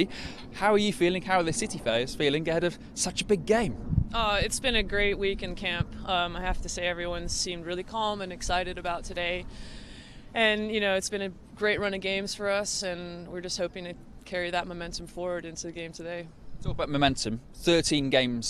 How are you feeling? How are the City players feeling ahead of such a big game? Uh, it's been a great week in camp. Um, I have to say, everyone seemed really calm and excited about today. And, you know, it's been a great run of games for us, and we're just hoping to carry that momentum forward into the game today. Talk about momentum. 13 games